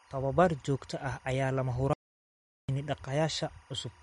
Tababar joogto ah ayaa lama huraan shinni dhaqayaasha cusub.